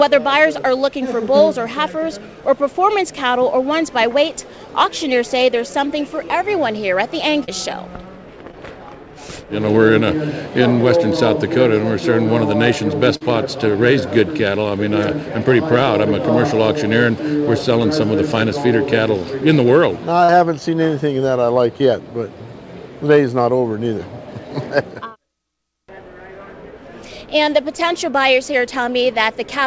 whether buyers are looking for bulls or heifers or performance cattle or ones by weight, auctioneers say there's something for everyone here at the Angus Show. You know, we're in a in western South Dakota, and we're certainly one of the nation's best plots to raise good cattle. I mean, I, am pretty proud. I'm a commercial auctioneer, and we're selling some of the finest feeder cattle in the world. I haven't seen anything that I like yet, but the day's not over neither. And the potential buyers here tell me that the cattle